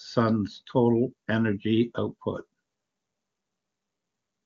Sun's total energy output.